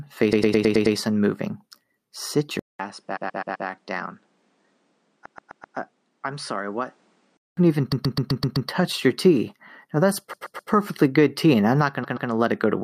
face unmoving. Sit your ass back down. I, I'm sorry, what? You haven't even touched your tea. Now that's perfectly good tea, and I'm not going to let it go to